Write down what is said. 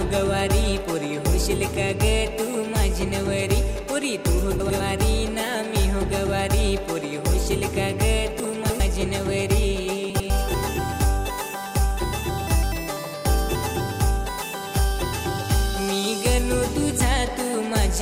दिल का ग तू माझी नवरी तू हो गवारी ना मी हो गवारी पुरी होशील का ग तू माझी नवरी मी गेलो तुझा तू माझी